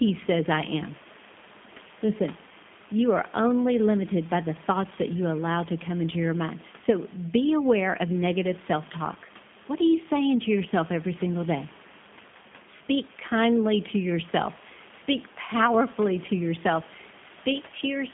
says I am. Listen, you are only limited by the thoughts that you allow to come into your mind. So be aware of negative self talk. What are you saying to yourself every single day? Speak kindly to yourself. Speak powerfully to yourself. Speak to